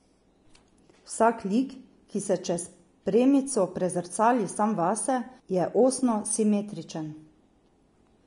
Vsak lik, ki se čez premico prezrcali sam vase, je osno simetričen.